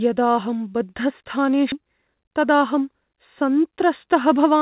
यदाहं बद्धस्थानेषु तदाहं सन्त्रस्तः भवामि।